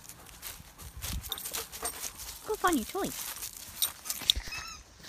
Go find your toy.